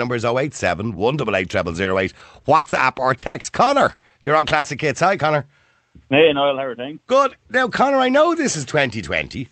number is 087 188 0008. WhatsApp or text. Connor, you're on Classic Hits. Hi, Connor. Hey, Niall, how are things? Good. Now, Connor, I know this is 2020